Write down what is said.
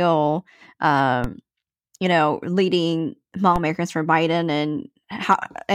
feel, um, you know, leading Hmong Americans for Biden, and how